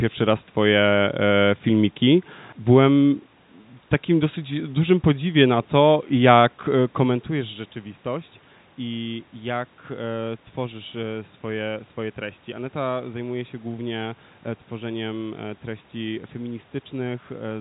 pierwszy raz Twoje filmiki, byłem takim dosyć dużym podziwie na to, jak e, komentujesz rzeczywistość i jak e, tworzysz e, swoje, swoje treści. Aneta zajmuje się głównie tworzeniem treści feministycznych